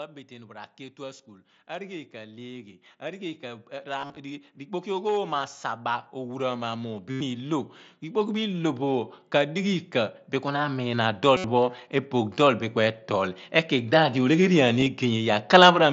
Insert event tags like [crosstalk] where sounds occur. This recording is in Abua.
beteanu bo ra ki otua school, arighed kale eeghe [unintelligible] kpoki oghom a saba owuraam a muun bin ilo, kui ilo boo̱gh ka dighi ika bi ku na miin ma dool pho ephoogh doa̱l bin ke tool. Ekigh daadi olegheriani egeey iyaar